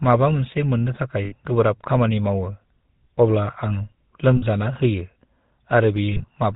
माबा मोनसे मोन्नो थाखाय गोब्राब खामानि मावो, अब्ला आं लोमजान होयो, आरो बेयो